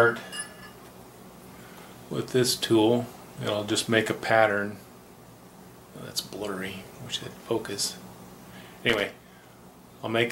with this tool and I'll just make a pattern. That's blurry, wish should would focus. Anyway, I'll make